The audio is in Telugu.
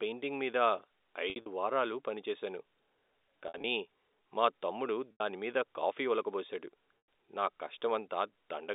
పెయింటింగ్ మీద ఐదు వారాలు పనిచేసాను, కాని మా తమ్ముడు దాని మీద కాఫీ ఒలకబోసాడు. నా కష్టమంతా దండగ